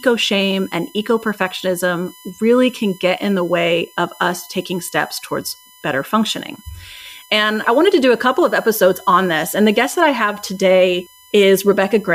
eco shame and eco perfectionism really can get in the way of us taking steps towards better functioning. And I wanted to do a couple of episodes on this. And the guest that I have today is Rebecca